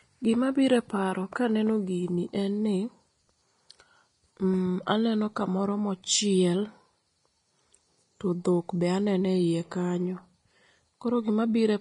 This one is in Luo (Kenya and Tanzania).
Gima biro eparo kaneno gini en ni, mm aneno kamoro mochiel to dhok be anene eiye kanyo. Koro gima biro